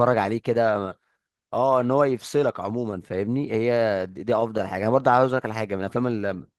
تتفرج عليه كده اه ان هو يفصلك عموما فاهمني هي دي, دي افضل حاجه انا برضه عاوز اقول لك على حاجه من الافلام اللي